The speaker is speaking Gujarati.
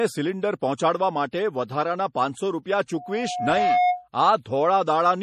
સિલિન્ડર પહોંચાડવા માટે વધારાના પાંચસો રૂપિયા ચૂકવીશ નહીં. આ ધોળા દાડાની